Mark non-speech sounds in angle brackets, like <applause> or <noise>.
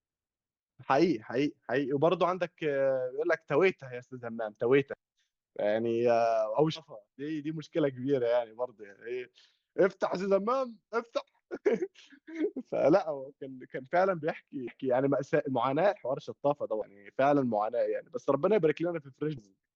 حقيقي حقيقي حقيقي وبرضه عندك آه، بيقول لك تويته يا استاذ همام تويته يعني آه، او الشطافه دي دي مشكله كبيره يعني برضه يعني إيه، افتح يا استاذ همام افتح <laughs> فلا هو كان كان فعلا بيحكي بيحكي يعني مأساة معاناة حوار الشطافة ده يعني فعلا معاناة يعني بس ربنا يبارك لنا في فريش باز